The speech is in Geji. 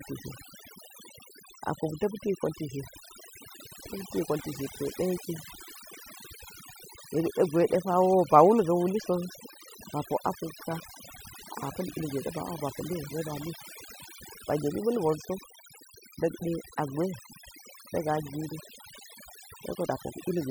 shin a kum tamti koltishin, tamti golkishin ka̱n ɗe yekke, yekɗe gwai de pawo ba̱ klul ga̱ kluliso ba̱ pok a pumka̱ apa̱l ilgwai depa̱wo bapaliu na̱ na̱li ba̱ gemi ma̱lgonso na̱kde a gwa̱i naga gini, haiko ta̱ pok ilgwa̱i